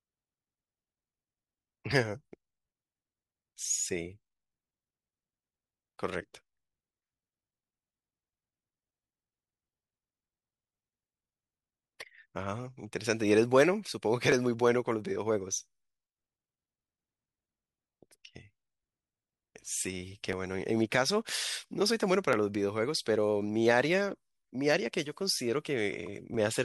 Sí. Correcto. Ajá, interesante. ¿Y eres bueno? Supongo que eres muy bueno con los videojuegos. Ok. Sí, qué bueno. En mi caso, no soy tan bueno para los videojuegos, pero mi área, mi área que yo considero que me ha